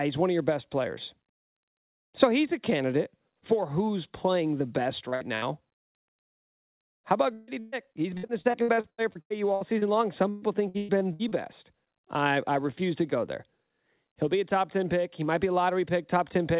he's one of your best players. So he's a candidate for who's playing the best right now. How about Grady Dick? He's been the second best player for KU all season long. Some people think he's been the best. I, I refuse to go there. He'll be a top 10 pick. He might be a lottery pick, top 10 pick,